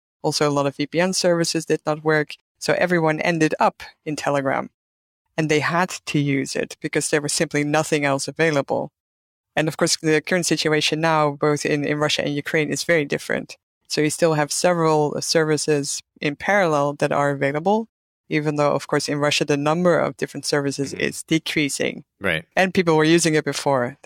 Also, a lot of VPN services did not work. So everyone ended up in Telegram and they had to use it because there was simply nothing else available. And of course, the current situation now, both in, in Russia and Ukraine, is very different. So you still have several services in parallel that are available, even though, of course, in Russia, the number of different services mm-hmm. is decreasing. Right. And people were using it before.